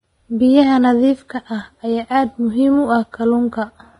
Biyaha nadiifka ah ayaa aad muhiim ugu ah kalluunka.